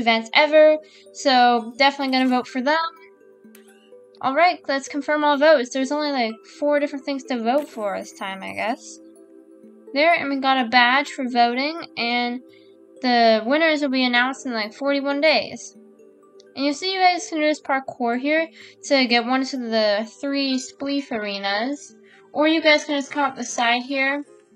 events ever, so definitely gonna vote for them. All right, let's confirm all votes. There's only like four different things to vote for this time, I guess. There, and we got a badge for voting, and the winners will be announced in like 41 days. And you'll see you guys can do this parkour here to get one to the three spleef arenas. Or you guys can just come up the side here